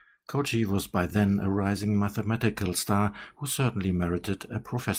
Cauchy was by then a rising mathematical star, who certainly merited a professorship.